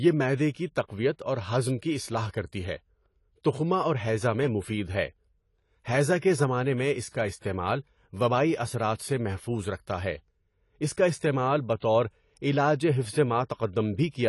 یہ معدہ کی تقویت اور ہضم کی اصلاح کرتی ہے۔ تخمہ اور ہیضہ میں مفید ہے۔ ہیضہ کے زمانے میں اِس کا استعمال وبائی اثرات سے محفوظ رکھتا ہے۔ اس کا استعمال بطور علاج و حفظِ مَا تَقَدَّم بھی کیا